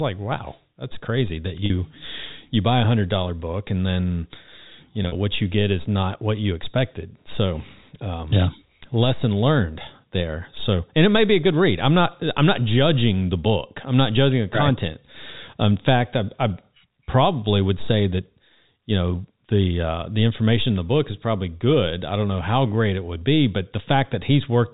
like, wow, that's crazy that you you buy a hundred dollar book and then you know what you get is not what you expected. So um, yeah, lesson learned there. So and it may be a good read. I'm not I'm not judging the book. I'm not judging the right. content. In fact, I, I probably would say that you know the uh, the information in the book is probably good. I don't know how great it would be, but the fact that he's worked